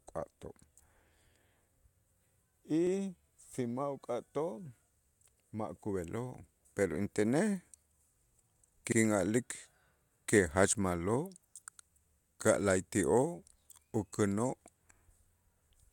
uk'atoo' y si ma' uk'atoo' ma' kub'eloo', pero intenej kin'alik que jach ma'lo', ka' la'ayti'oo' ukänoo'